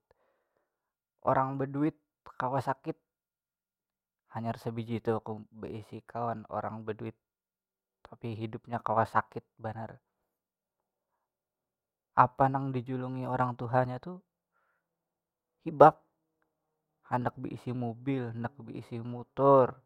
orang baduit kawa sakit hanyar sabiji tu ku beisi kawan orang baduit tapi hidupnya kawa sakit banar apa nang dijulungi orang tuhanya tu hibak handak beisi mobil handak beisi mutur